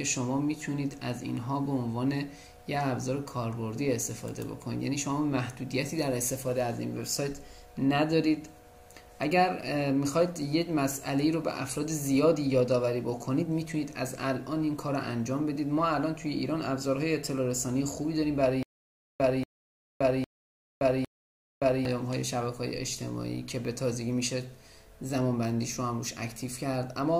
شما میتونید از اینها به عنوان یه ابزار کاربردی استفاده بکنید یعنی شما محدودیتی در استفاده از این وبسایت ندارید اگر میخواید یک مسئله رو به افراد زیادی یادآوری بکنید میتونید از الان این کار رو انجام بدید ما الان توی ایران ابزارهای اطلاع رسانی خوبی داریم برای پیام های شبکه های اجتماعی که به تازگی میشه زمان بندیش رو هم روش اکتیو کرد اما